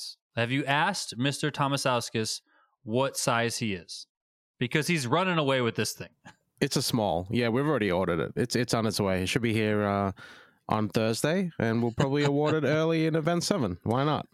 Have you asked Mr. Tamasauskas what size he is? because he's running away with this thing. It's a small. Yeah, we've already ordered it. It's it's on its way. It should be here uh, on Thursday, and we'll probably award it early in Event Seven. Why not?